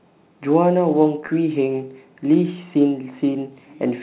Joanna Wong Quee Heng Lin Hsin Hsin and